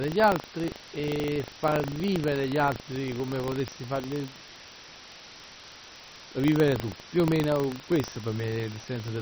gli altri e far vivere gli altri, come vorresti far vivere tu. Più o meno questo p' me è il senso della